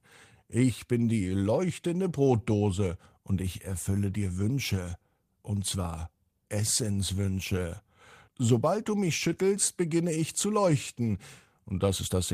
Ich bin die leuchtende Brotdose und ich erfülle dir Wünsche, und zwar Essenswünsche. Sobald du mich schüttelst, beginne ich zu leuchten, und das ist das